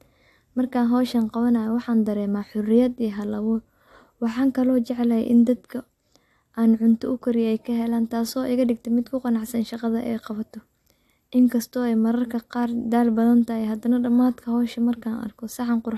markan qawanayo waxan darema xoriyad iyo hal-abur. Waxan kalo jeclhy in dadka an cunto ukariyo kahelan tas oo igadigto mid kuqanacsan shaqada ay qabato. In kasto mararka qar ay dal badhan tahay hadana daman marka howsha arko saxan